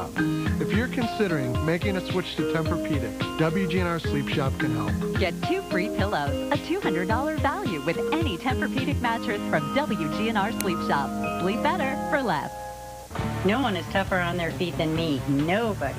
If you're considering making a switch to Tempur-Pedic, WGNR Sleep Shop can help. Get two free pillows, a $200 value with any Tempur-Pedic mattress from WGNR Sleep Shop. Sleep better for less. No one is tougher on their feet than me. Nobody.